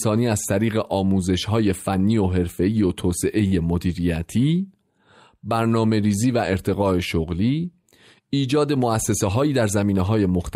انسانی از طریق آموزش های فنی و حرفه‌ای و توسعه مدیریتی برنامه ریزی و ارتقاء شغلی ایجاد مؤسسه هایی در زمینه های مختلف